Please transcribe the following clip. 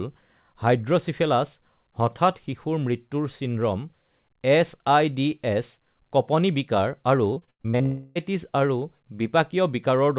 hydrocephalus, হঠাৎ শিশুৰ মৃত্যুৰ চিনড্ৰম (এছ.আই.ডি.এছ), কঁপনি বিকাৰ, আৰু মেনিনজাইটিছ আৰু বিপাকীয় বিকাৰৰ